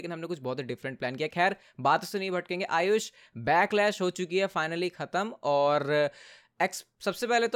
लेकिन हमने कुछ बहुत डिफरेंट प्लान किया खैर बात से नहीं भटकेंगे आयुष बैकलैश हो चुकी है फाइनली ख़त्म और एक्स सबसे पहले